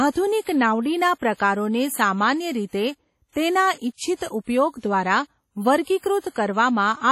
આધુનિક નાવડીના પ્રકારોને સામાન્ય રીતે તેના ઇચ્છિત ઉપયોગ દ્વારા વર્ગીકૃત કરવામાં